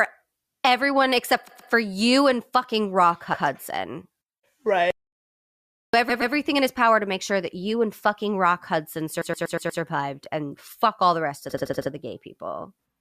everyone except for you and fucking Rock Hudson. Right. everything in his power to make sure that you and fucking Rock Hudson survived and fuck all the rest of the gay people.